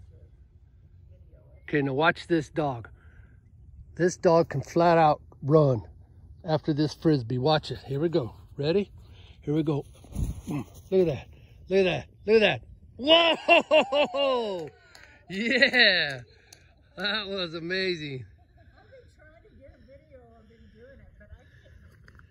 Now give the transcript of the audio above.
Okay, now watch this dog. This dog can flat out run after this frisbee. Watch it. Here we go. Ready? Here we go. Mm. Look at that. Look at that. Look at that. Whoa! Yeah! That was amazing. I've been trying to get a video of him doing it, but I